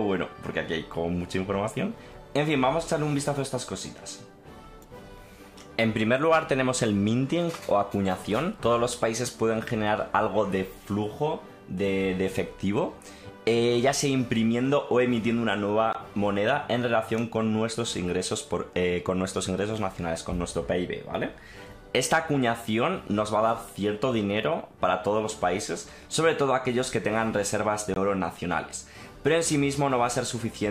bueno, porque aquí hay como mucha información. En fin, vamos a echarle un vistazo a estas cositas. En primer lugar tenemos el minting o acuñación. Todos los países pueden generar algo de flujo de efectivo. Eh, ya sea imprimiendo o emitiendo una nueva moneda en relación con nuestros ingresos, eh, con nuestros ingresos nacionales, con nuestro PIB, ¿vale? Esta acuñación nos va a dar cierto dinero para todos los países, sobre todo aquellos que tengan reservas de oro nacionales. Pero en sí mismo no va a ser suficiente